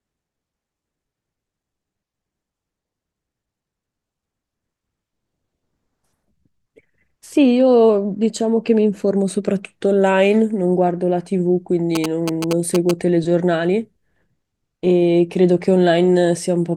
Sì, io diciamo che mi informo soprattutto online, non guardo la TV, quindi non, non seguo telegiornali e credo che online sia un po'